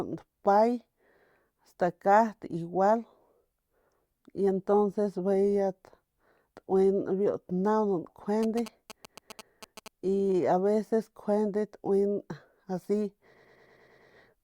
dpay stacat y igual y entonces bijiy tauin biu tanaunan kjuende y aveces taue nkjuende